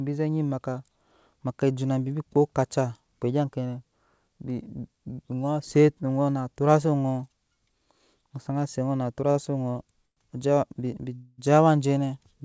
bi maka ejuna bibi kpaa okala bi kpaa egya ekenɛ bi oŋɔɔn set no oŋɔɔ na tura se oŋɔ oŋɔ saba se na tura oŋɔɔ bije awa jene